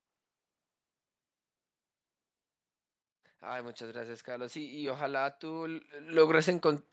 Ay, muchas gracias, Carlos. Y, y ojalá tú l- logres encon-